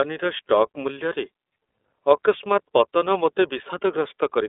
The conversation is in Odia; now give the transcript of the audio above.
କମ୍ପାନୀର ଷ୍ଟକ୍ ମୂଲ୍ୟରେ ଅକସ୍ମାତ୍ ପତନ ମୋତେ ବିଷାଦଗ୍ରସ୍ତ